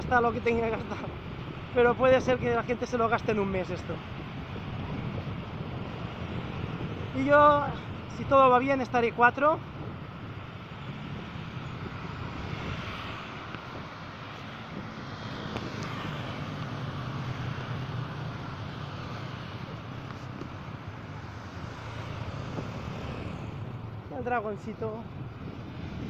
gasta lo que tenga que gastar, pero puede ser que la gente se lo gaste en un mes esto. Y yo, si todo va bien, estaré cuatro. el dragoncito.